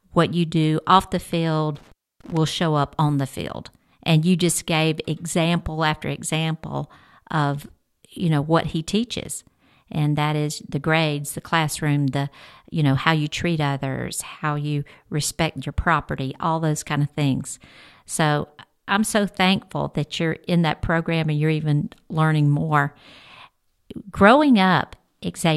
what you do off the field will show up on the field. And you just gave example after example of you know what he teaches and that is the grades the classroom the you know how you treat others how you respect your property all those kind of things so i'm so thankful that you're in that program and you're even learning more growing up,